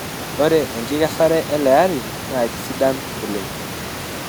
Ore enkikesare ele ari naa kisidan oleng.